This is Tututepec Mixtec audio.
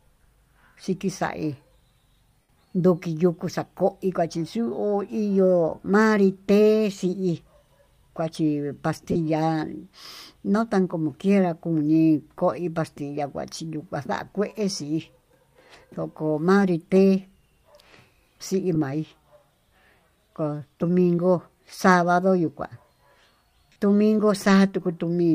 xikixa'í ndu xhichu'ó iyo'ó manrí texi'í kuachí pastilla notan como quiera koín patilla, kuachiyu xakuexí ndokó manrí té xí a'í ko'ó domingo savado yu'ú kuá domingo sató domingo